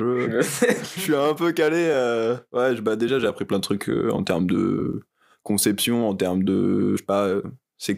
je, je suis un peu calé. Euh, ouais, je... Bah, déjà, j'ai appris plein de trucs euh, en termes de conception, en termes de. Je sais pas, euh, c'est